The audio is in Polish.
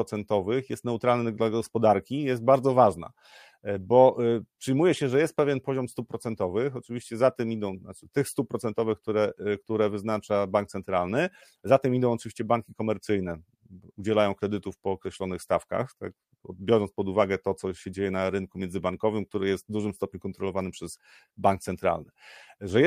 procentowych jest neutralny dla gospodarki, jest bardzo ważna, e, bo e, przyjmuje się, że jest pewien poziom stóp procentowych, oczywiście za tym idą, znaczy tych stóp procentowych, które, e, które wyznacza bank centralny, za tym idą oczywiście banki komercyjne, udzielają kredytów po określonych stawkach, tak? biorąc pod uwagę to, co się dzieje na rynku międzybankowym, który jest w dużym stopniu kontrolowany przez bank centralny, że